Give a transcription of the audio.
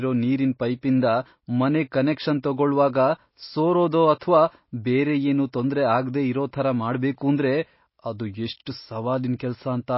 ನೀರಿನ್ ಪೈಪಿಂದ ಮನೆಗ್ ಕನೆಕ್ಷನ್ ತಗೊಳ್ವಾಗ ಸೋರೋದೋ ಅಥ್ವಾ ಬೇರೆ ಏನೂ ತೊಂದ್ರೆ ಆಗ್ದೇ ಇರೋ ಥರ ಮಾಡ್ಬೇಕೂಂದ್ರೆ ಅದು ಎಷ್ಟ್ ಸವಾಲಿನ್ ಕೆಲ್ಸಾಂತ